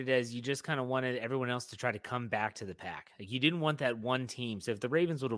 it as you just kind of wanted everyone else to try to come back to the pack. Like you didn't want that one team. So if the Ravens would have